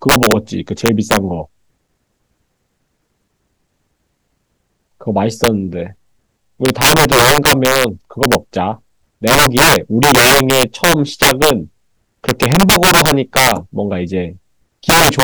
그거 먹었지. 그 제일 비싼 거. 그거 맛있었는데. 우리 다음에도 여행 가면 그거 먹자. 내가 보기에 우리 여행의 처음 시작은 그렇게 햄버거로 하니까 뭔가 이제 기운이 좋은